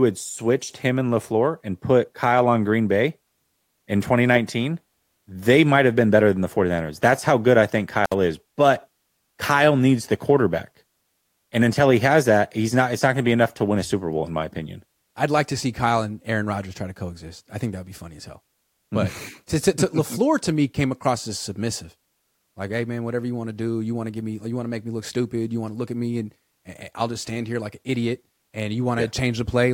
had switched him and LaFleur and put Kyle on Green Bay in 2019, they might have been better than the 49ers. That's how good I think Kyle is. But Kyle needs the quarterback. And until he has that, he's not it's not gonna be enough to win a Super Bowl, in my opinion. I'd like to see Kyle and Aaron Rodgers try to coexist. I think that would be funny as hell. But to, to, to LaFleur to me came across as submissive. Like, hey man, whatever you want to do, you want to give me you want to make me look stupid, you want to look at me and I'll just stand here like an idiot and you want to yeah. change the play,